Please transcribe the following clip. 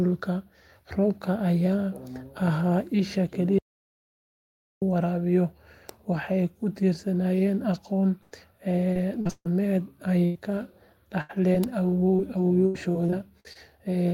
dhulka, roobka ayaana ahaa isha kaliya waraabiyo. Waxay ku tiirsanaayeen aqoon dhaqameed ay ka dhaxleen awoowayaashood,